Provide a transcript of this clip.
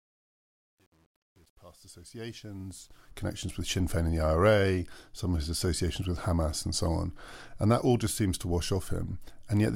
election campaign, didn't. His past associations, connections with Sinn Féin and the IRA, some of his associations with Hamas, and so on. And that all just seems to wash off him. And yet,